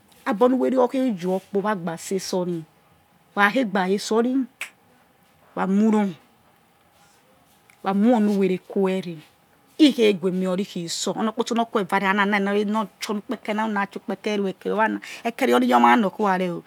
abi onu we̱re̱ okhe your kpoh vha gba sesor ri wa khega resor ri wa whonu or va whonu were kuwere he̱ ikhe gu̱ mi or ri itsor khi oni okpotso nor kue vare hana na̱ nor chi or nu kpeke na nor nu na chi or nu kpeke no we ekerowa na eke ri yoma norkhua re o̱